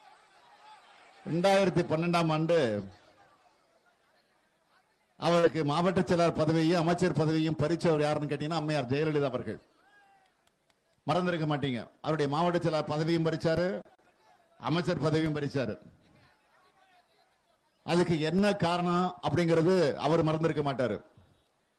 ரெண்டாயிரத்தி பன்னெண்டாம் ஆண்டு அவருக்கு மாவட்ட செயலாளர் பதவியையும் அமைச்சர் பதவியையும் பறிச்சவர் யாருன்னு கேட்டீங்கன்னா அம்மையார் ஜெயலலிதா அவர்கள் மறந்திருக்க மாட்டீங்க அவருடைய மாவட்ட செயலாளர் பதவியும் பறிச்சாரு அமைச்சர் பதவியும் பறிச்சாரு அதுக்கு என்ன காரணம் அப்படிங்கிறது அவர் மறந்திருக்க மாட்டாரு